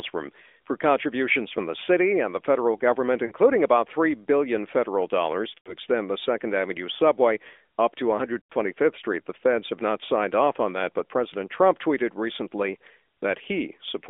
from for contributions from the city and the federal government, including about three billion federal dollars extend the Second Avenue subway up to 125th Street. The feds have not signed off on that, but President Trump tweeted recently that he supports